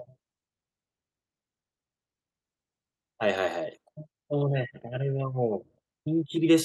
ました。はいはいはい。もうね、あれはもう、ピンキリでし